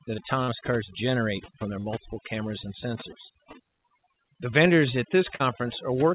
that autonomous cars generate from their multiple cameras and sensors. The vendors at this conference are working